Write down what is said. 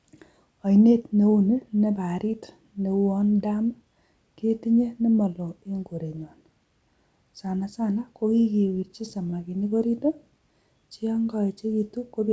ainet neuni nebarit, neuron dam ketinye nemoloo en korenyon, sanasana ko kikeewerchi samakinik oriit i,Che yon kokoyeegitun